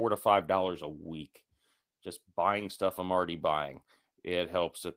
to five dollars a week just buying stuff I'm already buying. It helps that